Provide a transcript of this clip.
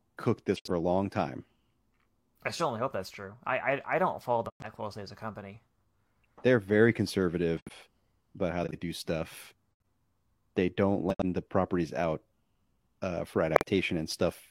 cooked this for a long time. I certainly hope that's true. I, I I don't follow them that closely as a company. They're very conservative about how they do stuff. They don't lend the properties out uh, for adaptation and stuff